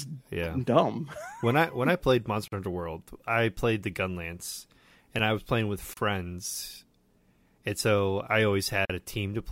yeah dumb. when I when I played Monster Hunter World, I played the Gunlance, and I was playing with friends. And so I always had a team to